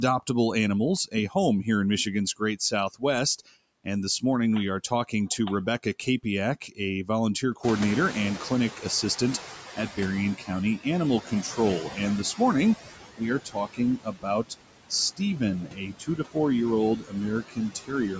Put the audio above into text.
adoptable animals a home here in Michigan's Great Southwest. And this morning, we are talking to Rebecca Kapiak, a volunteer coordinator and clinic assistant at Berrien County Animal Control. And this morning, we are talking about Steven, a two to four year old American Terrier